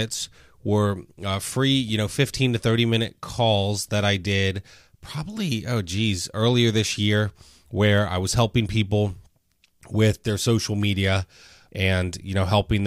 audits were uh, free, you know, 15 to 30 minute calls that I did probably, oh, geez, earlier this year where I was helping people with their social media and, you know, helping